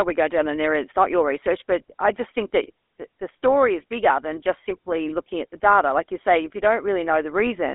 we go down an area that's not your research, but I just think that the story is bigger than just simply looking at the data. Like you say, if you don't really know the reason,